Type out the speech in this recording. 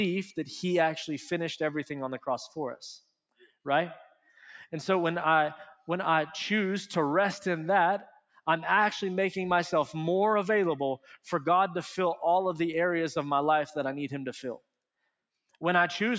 belief that he actually finished everything on the cross for us. Right? And so when I when I choose to rest in that, I'm actually making myself more available for God to fill all of the areas of my life that I need Him to fill. When I choose